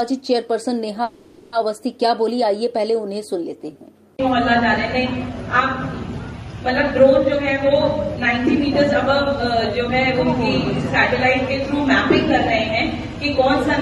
chairperson Neha Awasthi क्या बोली आइए पहले उन्हें सुन लेते हैं मतलब ड्रोन जो है वो 90 मीटर्स अब जो है उनकी सैटेलाइट के थ्रू मैपिंग कर रहे हैं कि कौन सा